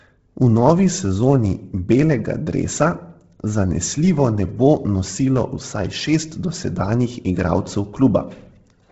V novi sezoni belega dresa zanesljivo ne bo nosilo vsaj šest dosedanjih igralcev kluba.